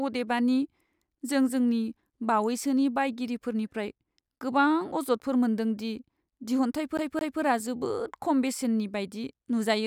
अदेबानि, जों जोंनि बावैसोनि बायगिरिफोरनिफ्राय गोबां अजदफोर मोनदों दि दिहुनथायफोरा जोबोद खम बेसेननि बायदि नुजायो